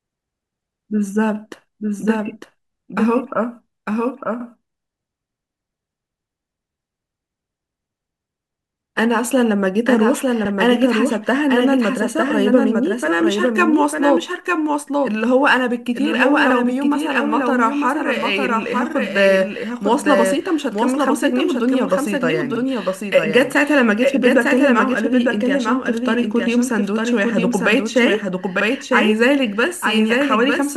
بالظبط ده في- اهو اه انا اصلا لما جيت اروح انا جيت حسبتها ان انا المدرسه قريبه مني فانا مش هركب مواصلات اللي هو انا بالكتير قوي لو يوم مثلا مطر أو حر إيه، ال- هاخد آه، مواصله بسيطه مش هتكمل خمسة جنيه والدنيا بسيطه يعني آه، جت ساعتها لما جيت في البيت بتكلم معاهم قالوا لي انت عشان تفطري كل يوم سندوتش واحد وكوبايه شاي عايزالك بس يعني حوالي